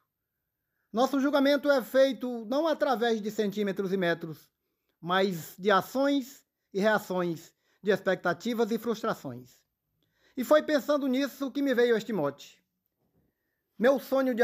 Nosso julgamento é feito não através de centímetros e metros, mas de ações e reações, de expectativas e frustrações. E foi pensando nisso que me veio este mote. Meu sonho de